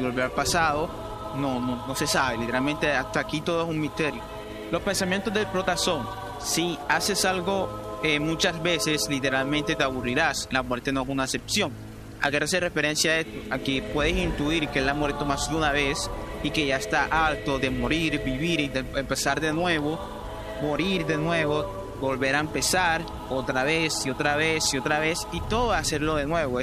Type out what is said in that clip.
volvió al pasado, no, no, no se sabe, literalmente hasta aquí todo es un misterio. Los pensamientos del prota son, si haces algo eh, muchas veces, literalmente te aburrirás, la muerte no es una excepción. ¿A hace referencia a que puedes intuir que él ha muerto más de una vez y que ya está alto de morir, vivir y empezar de nuevo, morir de nuevo, volver a empezar otra vez y otra vez y otra vez y todo hacerlo de nuevo.